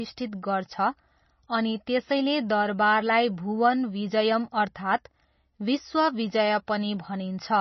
प्रतिष्ठित गर्छ अनि त्यसैले दरबारलाई भुवन विजयम् अर्थात् विश्व विजय पनि भनिन्छ।